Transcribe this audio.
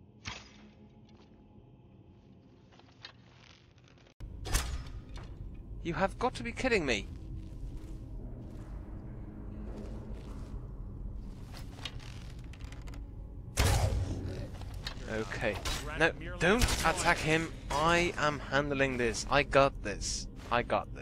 You have got to be kidding me! Okay. No, don't attack him. I am handling this. I got this. I got